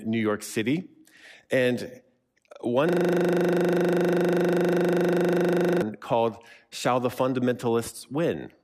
New York City. And one called Shall the Fundamentalists Win?